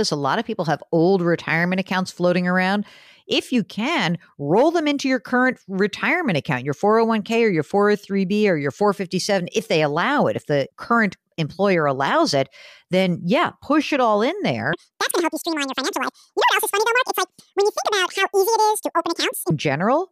this. A lot of people have old retirement accounts floating around if you can, roll them into your current retirement account, your 401k or your 403b or your 457, if they allow it, if the current employer allows it, then yeah, push it all in there. That's going to help you streamline your financial life. You know what else is funny though, Mark? It's like when you think about how easy it is to open accounts in general,